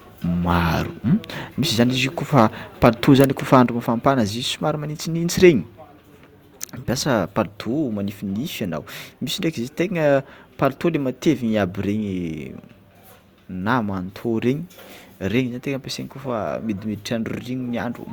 maro hein: misy zany io kôfa palitô zany kôfa andro mafampana magnintsignintsy regny mampiasa palitô minifinify anao, misy ndraiky izy io tegna palitô le matevina aby regny na manteau regny regny zany tegna ampiasany kofa midimiditra andro ririgniny andro tena